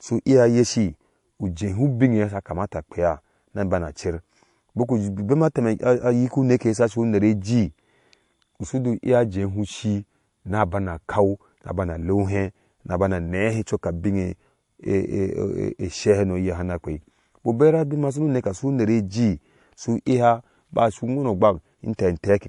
su iya yeshi ujehu ubin eye se kamata a phea na bana cher buku bema huku uneke eyi sasu unere ejii sugu iya jeho isii na bana kau na bana ler ohe na bana necho cok abiɔ eye she hano ana phei buku bera nu neke asu unerejii su iya basu uweuo ogwak unte an tee ke